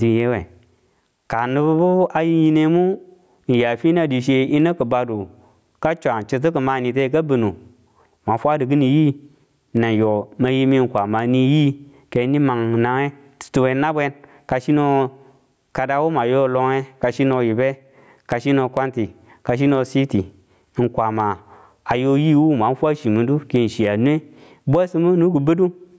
i yewe, ka nibu bibu a yim yinengin mu ng ya fina di chiye yinu ki badu ka swan chitu ki manite ka bi numwan fwadu kini yi, nan yo manyi mi kwama ni yi keni mang nangange. chitu we nabwen kasino kada wu mwan yo a longe, kasino yibe, kasino kwanti, kasino siti ng kwama a yo yiwu mwan fwa chimindu keng chiya nwe. Bwesimu nibu kibidu